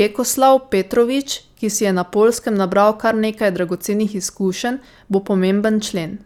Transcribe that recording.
Vjekoslav Petrovič, ki si je na Poljskem nabral kar nekaj dragocenih izkušenj, bo pomemben člen.